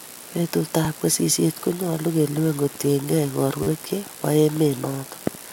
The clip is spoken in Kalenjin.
betutap kesisyet konyolu kelewen kotiengei igorwek che bo emet noto